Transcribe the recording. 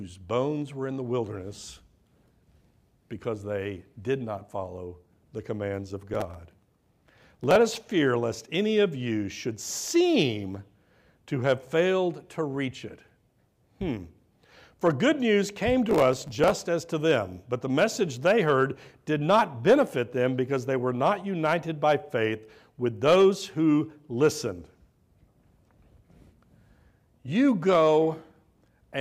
whose bones were in the wilderness because they did not follow the commands of God. Let us fear lest any of you should seem to have failed to reach it. Hmm. For good news came to us just as to them, but the message they heard did not benefit them because they were not united by faith with those who listened. You go